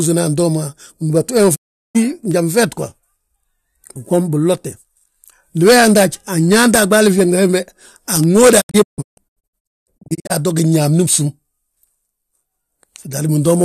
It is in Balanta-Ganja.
antoo ma bindúbatu, he gi njan feet guwa binlotte. Ndi we yaanta haj, anyaanta a ɓaalin fyeŋde fembe, anŋóoda a dimba ma. Binyaa ato ginñamni bsúm, setadir binto ma